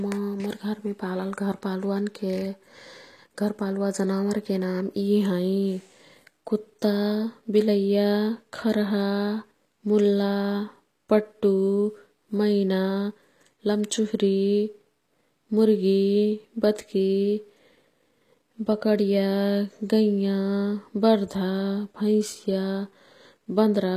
मोर् घरमे पालल घरपालुवान् के घरपालुवा जनावरके नाम यी हैं। कुत्ता, बिलैया, खर्हा, मुल्ला, पट्टु, मैना, लम्चुहरी, मुर्गी, बत्की, बकड़िया, गैयाँ, बर्धा, भैंसिया, बन्दरा,